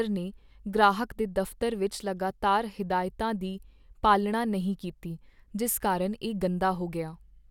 ਨੇ ਗ੍ਰਾਹਕ ਦੇ ਦਫਤਰ ਵਿਚ ਲਗਾਤਾਰ ਹਦਾਇਤਾਂ ਦੀ ਪਾਲਣਾ ਨਹੀਂ ਕੀਤੀ ਜਿਸ ਕਾਰਨ ਇਹ ਗੰਦਾ ਹੋ ਗਿਆ।